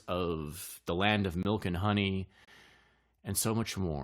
of The Land of Milk and Honey, and so much